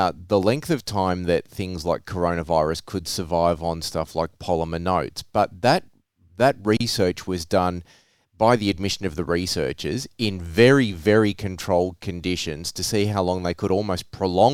about the length of time that things like coronavirus could survive on stuff like polymer notes. But that, that research was done by the admission of the researchers in very, very controlled conditions to see how long they could almost prolong